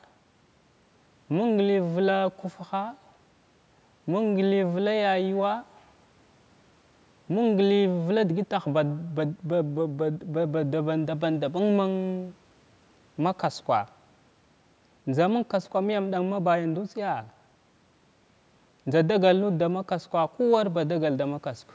məng ləy vla kufha, məng ləy vla yayuwa, məng ləy vla dəgət tah ba ba ba ba ba badaban daban daban man makwaskwa njzaməng kwaskwa məyam ɗan ma bayan dutsəya njza dagal nud dama kwaskwa kuwar ba dagal damra kwaskwa.